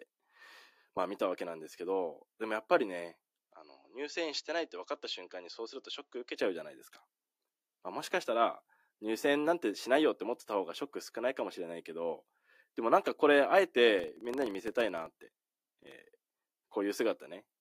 まあ見たわけなんですけど、でもやっぱりね、あの、入選してないって分かった瞬間にそうするとショック受けちゃうじゃないですか。まあ、もしかしたら、入選なんてしないよって思ってた方がショック少ないかもしれないけど、でもなんかこれ、あえてみんなに見せたいなって、えー、こういう姿ね、